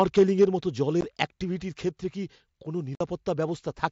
স্নরকেলিংয়ের মতো জলের অ্যাক্টিভিটির ক্ষেত্রে কি কোনও নিরাপত্তা ব্যবস্থা থাকে